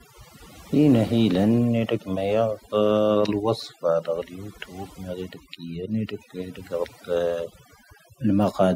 ⵀⵉ ⵏⴰ ⵀⵉ ⵍⴰⵏ ⵏⴳⴰ ⴷⵀⴻⴳⵎⴰ ⵢⴰ ⴰⵍ ⵡⴰⵣⴼⴰⴰⴷ ⴰⵍ ⵢoⵜⵡop ⵎⴰⵔⵉⴷⵉⴽⵉⴰ ⵏⴳⴰ ⴷⵀⴻⴳⵎⴰ ⵢⴰ ⴷⵀⴻⴳⵎⴰ. ⴰⵍ ⵎⴰⴽⴰⴷⵉⵔ